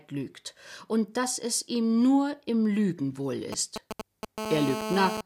lügt und dass es ihm nur im Lügen wohl ist. Er lügt nachts